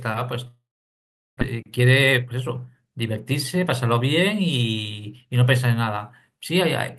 está, pues, está se- eh, quiere, pues eso, divertirse, pasarlo bien y, y no pensar en nada. Sí, hay- hay-